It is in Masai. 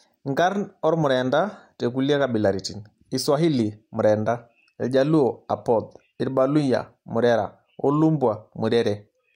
Nkarn ormurenda tekulie kabilaritin Iswahili; Mrenda, Iljaluo; Apoth, Irbaluyia; Murera oo Lumbwa; Murere.